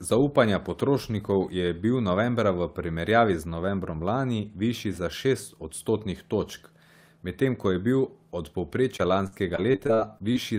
zaupanja potrošnikov je bil novembra v primerjavi z novembrom lani višji za šest odstotnih točk, medtem ko je bil od povprečja lanskega leta višji